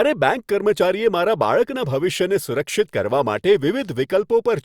જ્યારે બેંક કર્મચારીએ મારા બાળકના ભવિષ્યને સુરક્ષિત કરવા માટે વિવિધ વિકલ્પો પર